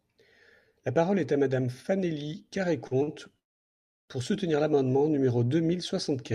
La parole est à Madame Fanélie Carrey-Conte, pour soutenir l’amendement numéro deux mille soixante-quinze.